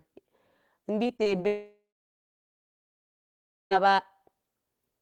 Mbi te be ka’aba